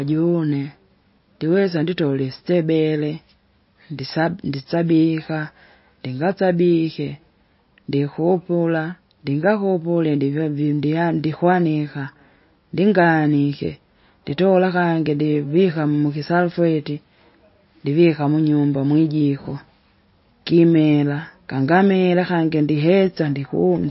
juune, ndiwesa nditole itsebele, ndisabu ndisabika, ndinasabike, ndikupula, ndingakupulye ndivya vindiandi ndikwanika, ndinganike nditola kangi ndivika mukisalufweti, ndivika munyumba mwijiko, kimera, kangamera kangi ndihetsa ndiku